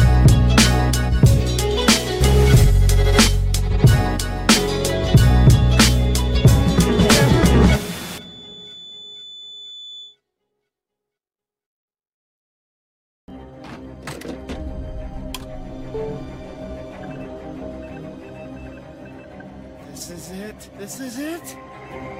This is it. This is it.